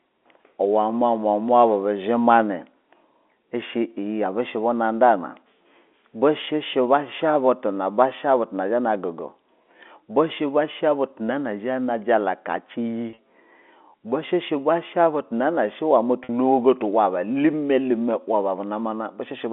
uwe ma umoma bu ubu zhi mani izhɛ iyɛ abu shɛ bun a da nab u shɛ sɛhe bas ha butu na bishi buna guga o bushɛ bas ha butu na bizha najalaka ci iyɛ, bishɛ bas ha butu bitu logogo tum aba uluma luma uwaba bu na mana bishi